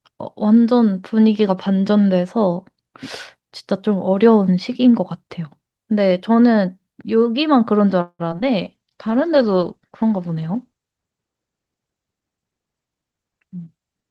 어, 완전 분위기가 반전돼서 진짜 좀 어려운 시기인 것 같아요. 근데 저는 여기만 그런 줄 알았는데, 다른 데도 그런가 보네요. 음.